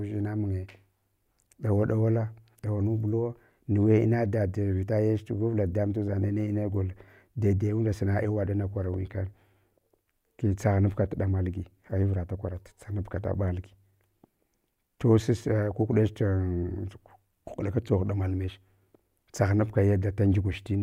udʒima munye ɗawa ɗawala dawanubulu wo, nuwe ina dada vita yayach vunula dadamun tudʒangna, ne inagol dowda ya, unda suna wa ɗane kwarawun kana. Ki tsaghanabkat ɗamalgi aghai vurada kwarata tsaghanabkal damalgi. To sas kukɗach, kukɗaka tsogh damad nech, tsaghanabka yada da ngiguch tina